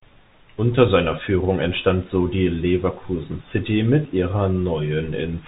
Unter seiner Führung entstand so die „Leverkusen City“ mit ihrer neuen